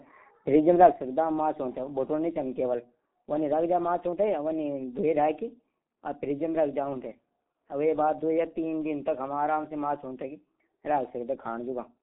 जनकै कू ज्यादा समय त चल साकी वाकुन हमथै मांस थै फ्रीजर मा रखण से यह कई महीनो तक चल सकूदू। या त मांस थै वैक्यूम पैक हवा थै बाहर निकाली जै सकदू जैसे मांस गुणवत्ता बणी राली